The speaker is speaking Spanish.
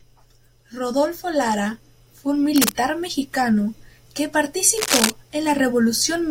Rodolfo Lara fue un militar mexicano que participó en la Revolución